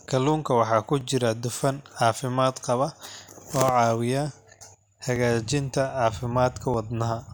Kalluunka waxaa ku jira dufan caafimaad qaba oo caawiya hagaajinta caafimaadka wadnaha.